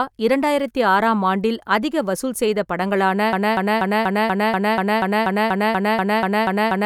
இரண்டாயிரத்தி ஆறாம் ஆண்டில் அதிக வசூல் செய்த படங்களான